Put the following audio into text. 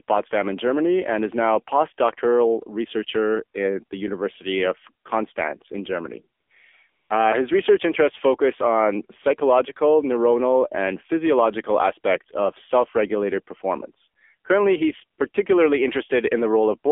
of Potsdam in Germany and is now postdoctoral researcher at the University of Konstanz in Germany. Uh, his research interests focus on psychological, neuronal, and physiological aspects of self regulated performance. Currently, he's particularly interested in the role of